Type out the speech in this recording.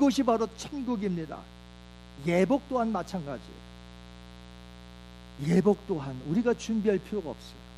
그곳이 바로 천국입니다. 예복 또한 마찬가지예요. 예복 또한 우리가 준비할 필요가 없어요.